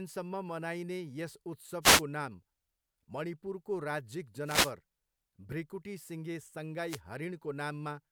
दिनसम्म मनाइने यस उत्सवको नाम मणिपुरको राज्यिक जनावर, भृकुटीसिँगे सङ्गाई हरिणको नाममा